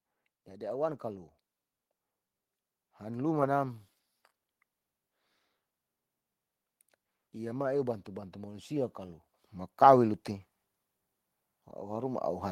jadi a'u wan kalo hanluman nam ia maio bantu bantu malusia kalo makaulute a'u harum a'u